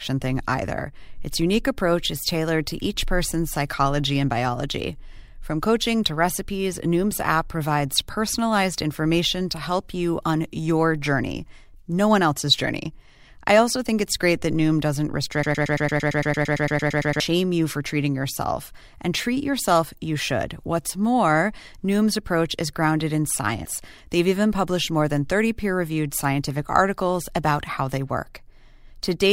thing either. Its unique approach is tailored to each person's psychology and biology. From coaching to recipes, Noom's app provides personalized information to help you on your journey, no one else's journey. I also think it's great that Noom doesn't restrict shame you for treating yourself. And treat yourself, you should. What's more, Noom's approach is grounded in science. They've even published more than 30 peer reviewed scientific articles about how they work. To date,